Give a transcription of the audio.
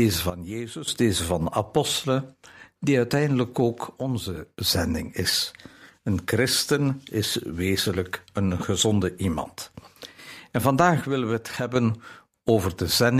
deze van Jezus, deze van apostelen, die uiteindelijk ook onze zending is. Een christen is wezenlijk een gezonde iemand. En vandaag willen we het hebben over de